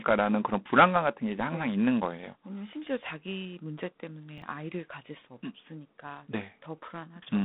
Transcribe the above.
않을까라는 그렇죠. 그런 불안감 같은 게 이제 항상 네. 있는 거예요. 심지어 자기 문제 때문에 아이를 가질 수 음. 없으니까 네. 더 불안하죠.